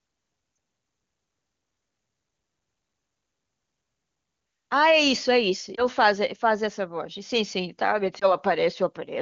Ah, é isso, é isso. Ele faz, faz essa voz. Sim, sim, tá a ver se aparece, eu apareço.